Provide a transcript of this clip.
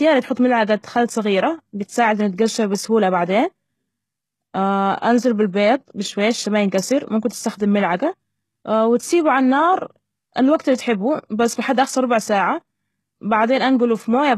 تحط ملعجة خل صغيرة بتساعد إنه تقشر بسهولة بعدين. أنزل بالبيض بشويش عشان ما ينكسر، ممكن تستخدم ملعجة وتسيبه على النار، الوقت اللي تحبه، بس بحد أقصى ربع ساعة، بعدين أنجله في مويه